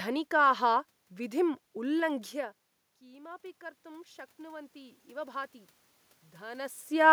धनिकाः विधिम् उल्लङ्घ्य किमपि कर्तुं शक्नुवन्ति इव भाति, धनस्य